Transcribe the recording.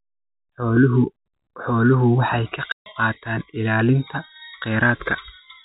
Xooluhu waxay ka qaybqaataan ilaalinta kheyraadka.